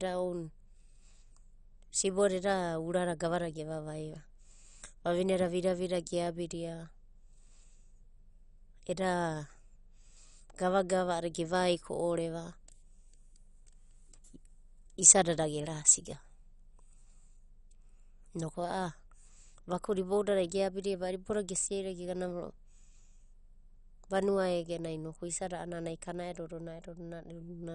eda oun siboda eda urada gavadada gevavaiva. Vavineda vida vida geabidia va eda gava gava a'adia gevai ko'oreva, isada da gerasigava. Inoku va kuda iboudada geabiva a'ada iboudada gesreidia vanua eganai inoku isada a'ana ai kana'edo do na'edodo